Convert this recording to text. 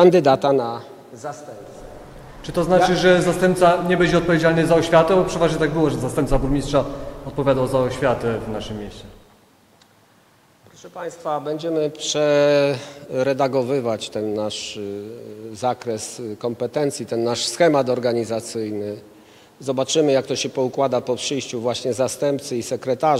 kandydata na zastępcę. Czy to znaczy, ja... że zastępca nie będzie odpowiedzialny za oświatę? Bo przeważnie tak było, że zastępca burmistrza odpowiadał za oświatę w naszym mieście. Proszę Państwa, będziemy przeredagowywać ten nasz y, zakres kompetencji, ten nasz schemat organizacyjny. Zobaczymy, jak to się poukłada po przyjściu właśnie zastępcy i sekretarza,